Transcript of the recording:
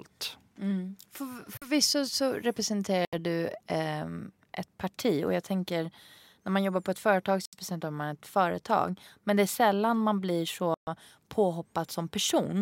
valt. Mm. För, förvisso så representerar du eh, ett parti och jag tänker när man jobbar på ett företag så representerar man ett företag. Men det är sällan man blir så påhoppad som person.